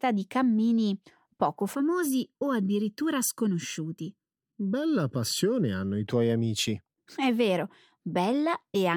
di cammini poco famosi o addirittura sconosciuti. Bella passione hanno i tuoi amici. È vero, bella e